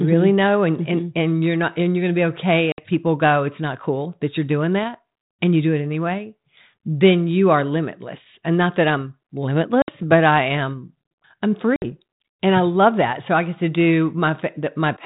really mm-hmm. know and, mm-hmm. and and you're not and you're gonna be okay if people go, it's not cool that you're doing that and you do it anyway then you are limitless. And not that I'm limitless, but I am I'm free. And I love that. So I get to do my my